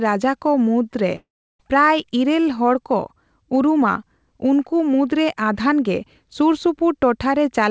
ᱨᱟᱡᱟ ᱠᱚ ᱢᱩᱫᱨᱮ ᱯᱨᱟᱭ ᱤᱨᱟᱹᱞ ᱦᱚᱲ ᱠᱚ ᱩᱨᱩᱢᱟ', ᱩᱱᱠᱩ ᱢᱩᱫᱨᱮ ᱟᱫᱷᱟᱱᱼᱜᱮ ᱥᱩᱨᱼᱥᱩᱯᱩᱨ ᱴᱚᱴᱷᱟ ᱨᱮ